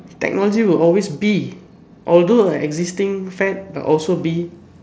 technology will always be although a existing fad but also be